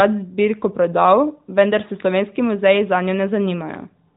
rad zbirko prodal, vendar se slovenski muzeji zanjo ne zanimajo.